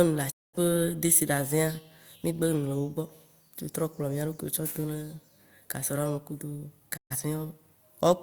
nu le be desiɖazea, mì gbe nu le wogbɔ. Dzo trɔ kplɔ mì ɖokuiwo tsɔ do ne casserole kudo gazeawo, woawo kpo